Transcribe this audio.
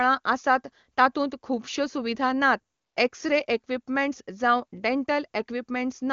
आसात तातूंत खूबश्यो सुविधा नात एक्स्रे इक्वीपमेन्ट्स जावं डेंटल इक्वीपमेन्ट्स नात